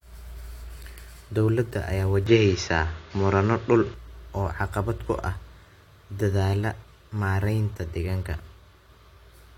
Dowladda ayaa wajaheysa murano dhul oo caqabad ku ah dadaallada maareynta deegaanka.